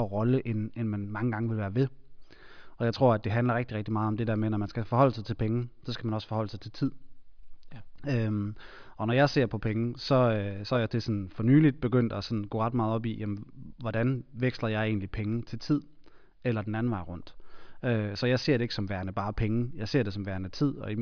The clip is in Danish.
rolle, end, end man mange gange vil være ved. Og jeg tror, at det handler rigtig, rigtig meget om det der med, når man skal forholde sig til penge, så skal man også forholde sig til tid. Øhm, og når jeg ser på penge, så, øh, så er jeg det sådan for nyligt begyndt at sådan gå ret meget op i, jamen, hvordan veksler jeg egentlig penge til tid, eller den anden vej rundt. Øh, så jeg ser det ikke som værende bare penge, jeg ser det som værende tid, og i,